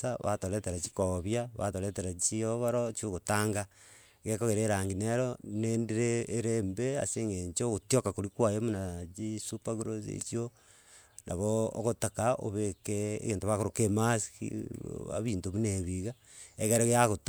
batoretera chikobia batoretera chiobarol chia ogotanga gekogera erangi nero, na ndire ere embe ase eng'encho ogotioka koria kwaye munaaa jisuper glue ri echio, nabo ogotaka obeke egento bakoroka emask abinto buna ebi iga, egere giagotanga,